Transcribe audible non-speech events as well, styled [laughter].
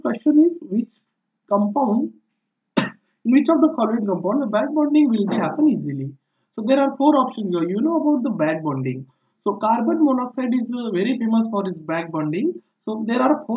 question is which compound [coughs] in which of the following compound the back bonding will be happen easily. So there are four options here. You know about the back bonding. So carbon monoxide is uh, very famous for its back bonding. So there are